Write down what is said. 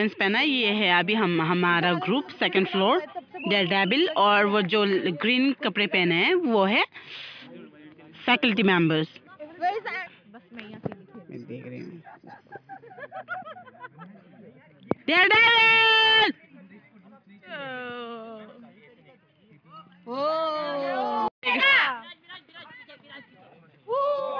पहना है ये है अभी हम हमारा ग्रुप सेकंड फ्लोर डेडेबिल और वो जो ग्रीन कपड़े पहने हैं वो है फैकल्टी मेंबर्स देख रही हूँ